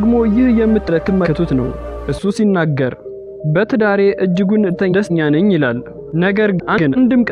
ደግሞ ይህ የምትመለከቱት ነው። እሱ ሲናገር በትዳሬ እጅጉን ደስተኛ ነኝ ይላል። ነገር ግን አንድም